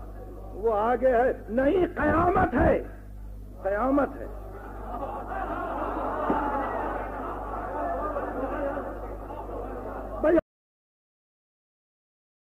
وہ آگے ہے نہیں قیامت ہے قیامت ہے بھائی